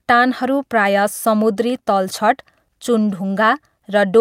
चट्टानहरू प्रायः समुद्री तलछट, चुनढुङ्गा र